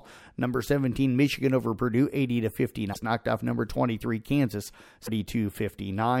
Number 17 Michigan over Purdue 80 to 59. knocked off number 23 Kansas 72 59.